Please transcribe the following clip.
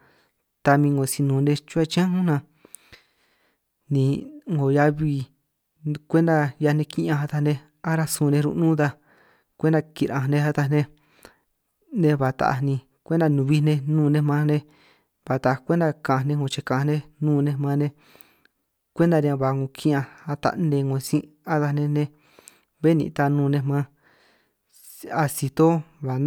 ta min si nun 'ngo nej chuhua chiñán únj nan, ni 'ngo heabi kwenta 'hiaj nej ki'ñanj ataj nej aránj sun nej ru'nun ta kwenta kiran'anj nej ataj nej, nej ba taaj ni kwenta nubij nej nun nej nun nej maan nej ba taaj kwenta ka'anj nej 'ngo chej ka'anj nej nun nej maan nej, kwenta riñan ba ki'ñanj ata nne 'ngo sin' ataj nej nej bé ni tan nun nej man, asij toj ba